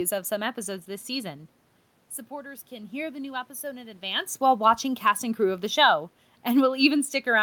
of some episodes this season. Supporters can hear the new episode in advance while watching cast and crew of the show, and will even stick around